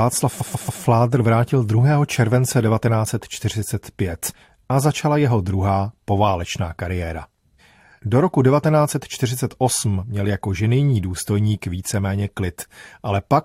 Václav Fládr vrátil 2. července 1945 a začala jeho druhá poválečná kariéra. Do roku 1948 měl jako ženyní důstojník víceméně klid, ale pak